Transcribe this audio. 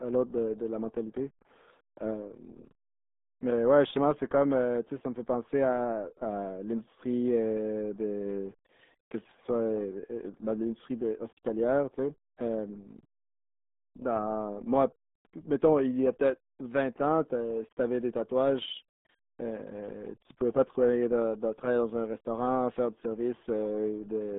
à l'autre de, de la mentalité. Euh, mais ouais, justement, c'est comme, euh, tu sais, ça me fait penser à, à l'industrie euh, de, que ce soit euh, euh, ben, l'industrie de- hospitalière, tu sais. Euh, Dans, moi, mettons, il y a peut-être 20 ans, t'as- si tu avais des tatouages, euh, tu pouvais pas travailler dans, dans- travailler dans un restaurant, faire du service, euh, ou de-